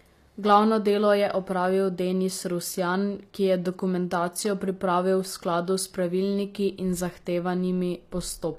Glavno delo je opravil Denis Rusjan, ki je dokumentacijo pripravil v skladu s pravilniki in zahtevanimi postopki.